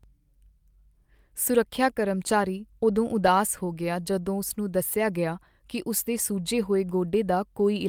ਸੁਰੱਖਿਆ ਕਰਮਚਾਰੀ ਉਦੋਂ ਉਦਾਸ ਹੋ ਗਿਆ ਜਦੋਂ ਉਸ ਨੂੰ ਦੱਸਿਆ ਗਿਆ ਕਿ ਉਸ ਦੇ ਸੁੱਜੇ ਹੋਏ ਗੋਡੇ ਦਾ ਕੋਈ